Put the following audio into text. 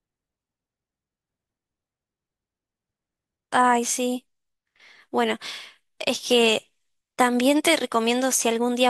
Ay, sí. Bueno, Es que también te recomiendo si algún día